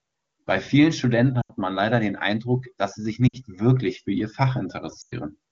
Bei vielen Studenten man leider den Eindruck, dass sie sich nicht wirklich für ihr Fach interessieren.